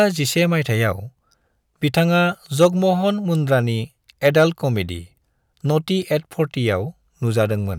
2011 मायथाइयाव, बिथाङा जगम'हन मुंद्रानि एडाल्ट कमेडी, न'टी @ 40 आव नुजादोंमोन।